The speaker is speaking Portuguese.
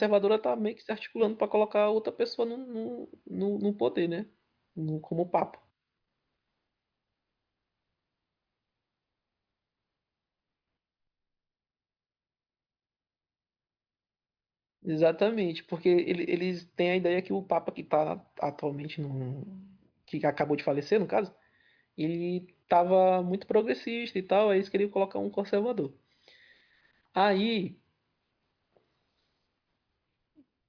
conservadora está meio que se articulando para colocar outra pessoa no, no, no, no poder, né? No- como Papa. Exatamente, porque ele- eles têm a ideia que o Papa que está atualmente no. que acabou de falecer, no caso, ele estava muito progressista e tal, aí eles queriam colocar um conservador. Aí,